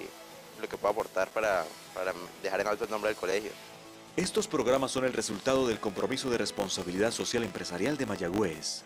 y lo que puedo aportar para dejar en alto el nombre del colegio. Estos programas son el resultado del compromiso de responsabilidad social empresarial de Mayagüez,